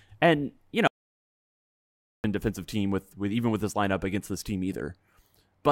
And you know, 10 defensive team with, with even with this lineup against this team either.